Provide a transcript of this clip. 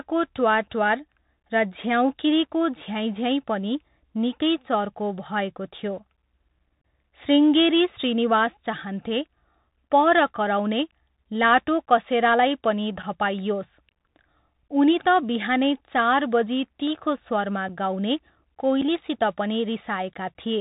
ट्वार्ट्वार र झ्याउँकिरीको झ्याइँझयाइँ पनि निकै चर्को भएको थियो। शृङ्गेरी श्रीनिवास चाहन्थे, पर कराउने लाटोकसेरालाई पनि धपाइयोस्। उनी त बिहानै चार बजी तिखो स्वरमा गाउने कोइलीसित पनि रिसाएका थिए।